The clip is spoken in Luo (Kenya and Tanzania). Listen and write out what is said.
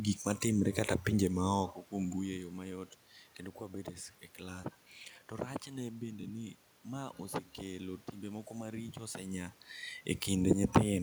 gikmatimre kata pinje maoko kuom mbui e yo mayot kendo ka wabet e klas. To rachne bende ni ma osekelo timbe moko maricho osenya e kind nyithindo